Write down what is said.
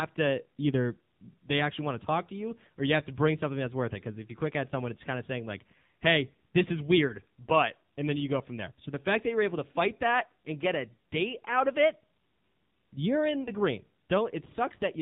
have to either they actually want to talk to you or you have to bring something that's worth it. Because if you quick add someone, it's kind of saying like, "Hey, this is weird," but and then you go from there. So the fact that you're able to fight that and get a date out of it, you're in green. Don't. It sucks that